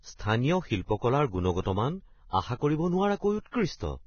স্থানীয় শিল্পকলাৰ গুণগত মান আশা কৰিব নোৱাৰাকৈ উৎকৃষ্ট।